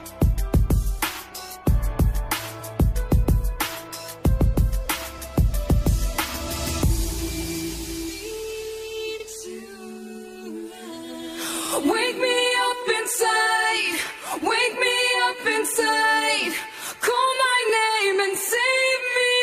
Wake me up inside, wake me up inside Call my name and save me